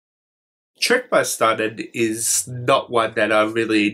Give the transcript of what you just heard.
shortlist trick I started is not one that I really